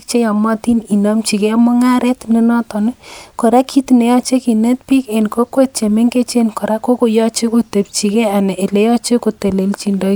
cheyomotin inomjikee mungaret nenoton ii , koraa kit neyoche kinet bik en kokwet ii chemengechen koraa kokoyoche kotepchi kee anan yeyoche kotelejindoido